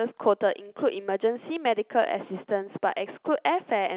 quoted include emergency medical assistance but exclude airfare and